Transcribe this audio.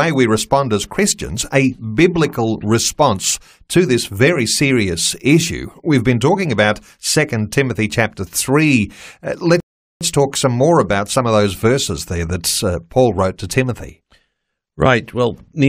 way we respond as Christians, a biblical response to this very serious issue. We've been talking about 2 Timothy chapter 3. Uh, let's talk some more about some of those verses there that uh, Paul wrote to Timothy. Right. Well,